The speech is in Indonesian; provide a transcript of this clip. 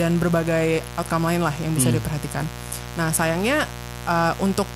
dan berbagai outcome lain lah yang bisa mm. diperhatikan. Nah, sayangnya uh, untuk